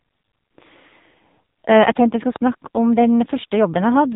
Jeg tenkte jeg skulle snakke om den første jobben jeg hadde.